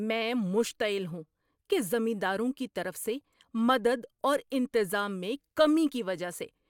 میں مشتعل ہوں کہ زمینداروں کی طرف سے مدد اور انتظام میں کمی کی وجہ سے